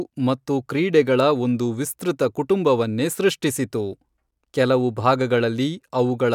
ಮತ್ತು ಕ್ರೀಡೆಗಳ ಒಂದು ವಿಸ್ತೃತ ಕುಟುಂಬವನ್ನೇ ಸೃಷ್ಟಿಸಿತು, ಕೆಲವು ಭಾಗಗಳಲ್ಲಿ ಅವುಗಳ